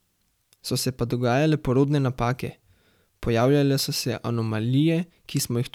So se pa dogajale porodne napake: "Pojavljale so se anomalije, ki smo jih